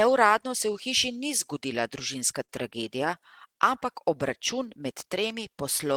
Neuradno se v hiši ni zgodila družinska tragedija, ampak obračun med tremi poslovno